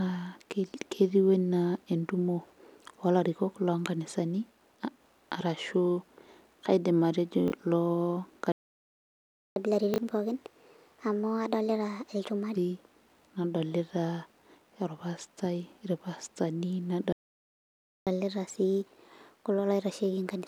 naa ketiu anaa entumo olarikok lonkanisani arashu kaidim atejo loonkabilaritin pookin amu adolita ilchumari nadolita orpastai irpasatani nadolita sii kulo loitasheki inkanisani